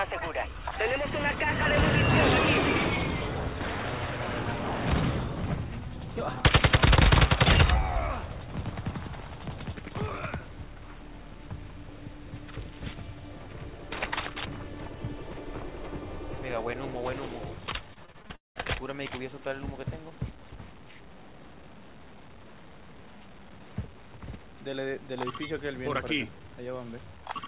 segura. Tenemos una caja de munición buen humo, buen humo. Júrame que voy a soltar el humo que tengo. Del, del edificio que él viene. Por aquí. Allá van, ve.